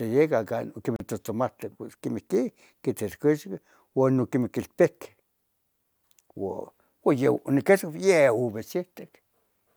yica canon tsotsomahtle pos quimihti quitzirgisqueh uan oquimiquelpehqueh, uan yen oniquitac, yeh ovitzihtih,